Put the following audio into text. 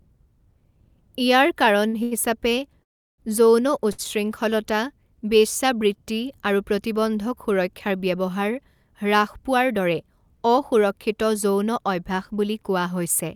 ইয়াৰ কাৰণ হিচাপে যৌন উচ্ছৃংখলতা, বেশ্যাবৃত্তি আৰু প্ৰতিবন্ধক সুৰক্ষাৰ ব্যৱহাৰ হ্ৰাস পোৱাৰ দৰে অসুৰক্ষিত যৌন অভ্যাস বুলি কোৱা হৈছে।